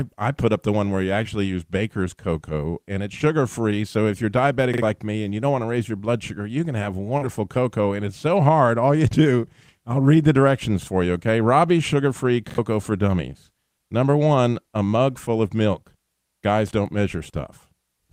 I put up the one where you actually use baker's cocoa and it's sugar free. So if you're diabetic like me and you don't want to raise your blood sugar, you can have wonderful cocoa. And it's so hard. All you do, I'll read the directions for you, okay? Robbie's sugar free cocoa for dummies. Number one, a mug full of milk. Guys don't measure stuff.